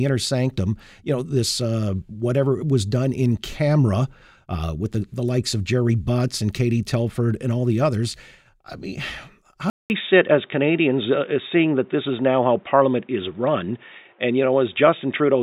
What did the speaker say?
inner sanctum, you know, this uh, whatever was done in camera uh, with the, the likes of Gerry Butts and Katie Telford and all the others. I mean, how do we sit as Canadians uh, seeing that this is now how Parliament is run? And, you know, as Justin Trudeau's